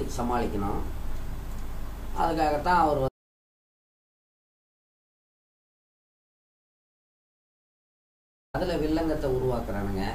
சமாளிக்கணும் அதுக்காகத்தான் அவர் அதில் வில்லங்கத்தை உருவாக்குறானுங்க